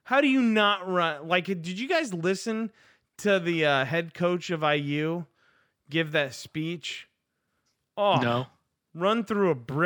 How do you not run? Like, did you guys listen to the uh, head coach of IU give that speech? Oh, no. Run through a brick